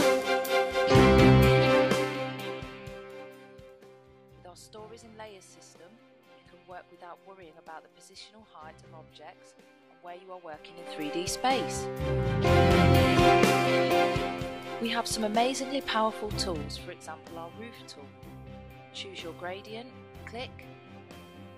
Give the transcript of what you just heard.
With our Stories and Layers system, you can work without worrying about the positional height of objects and where you are working in 3D space we have some amazingly powerful tools, for example our roof tool. Choose your gradient, click,